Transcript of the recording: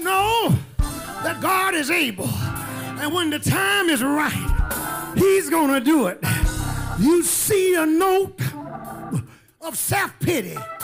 know that God is able. And when the time is right, He's going to do it. You see a note of self pity